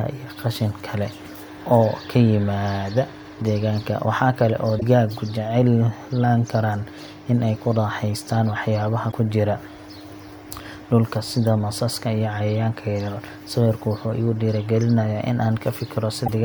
iyo qashin kale oo ka yimaada deegaanka. Waxaa kale oo digaaggu jeclaan karaa in ay ku raaxaystaan waxyaabaha ku jira dhulka sida masaska iyo cayayaanka yaryar. Sawirku wuxuu igu dhiirigelinayaa in aan ka fikiro sida